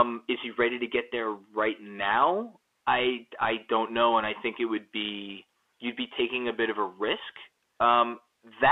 is he ready to get there right now? I I don't know, and I think it would be you'd be taking a bit of a risk. Um, that